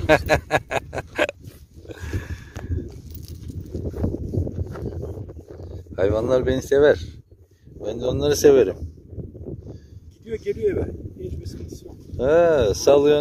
Hayvanlar beni sever. Ben de onları severim geliyor eve. Hiçbir sıkıntısı yok. He, sallıyorsun